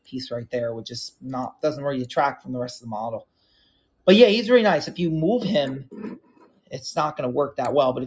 piece right there, which is not doesn't really attract from the rest of the model. But yeah, he's really nice. If you move him, it's not going to work that well. But